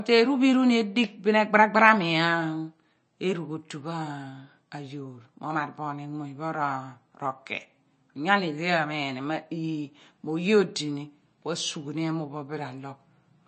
eern pho irum bini edigh bin eabara gbaram erugh otu pho a yoor dum omar po oom mmunu pho roki onuani di aamino ni mo ii mo oye odi ku asugh ni ehmu pho bin ralogh